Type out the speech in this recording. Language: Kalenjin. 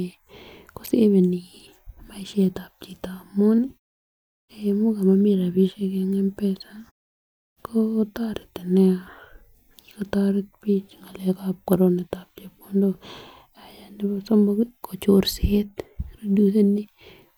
koseveni maishetab chito amuni eeh much komomii rabishek en m-pesa ko toreti nia kikotoret bik en ngalekab konunetab chepkondok ,nebo somok kii ko chorset reduce seni